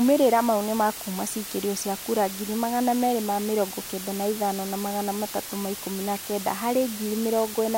Maumĩrĩra maũ nĩmakuma cĩkĩrio cĩa kũra 295319 harĩ